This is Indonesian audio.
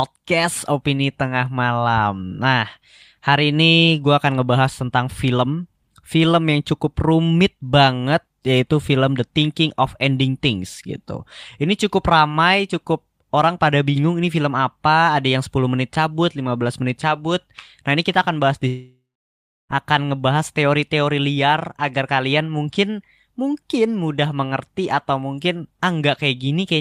podcast Opini Tengah Malam. Nah, hari ini gue akan ngebahas tentang film, film yang cukup rumit banget, yaitu film The Thinking of Ending Things gitu. Ini cukup ramai, cukup orang pada bingung ini film apa, ada yang 10 menit cabut, 15 menit cabut. Nah, ini kita akan bahas di akan ngebahas teori-teori liar agar kalian mungkin mungkin mudah mengerti atau mungkin ah nggak kayak gini kayaknya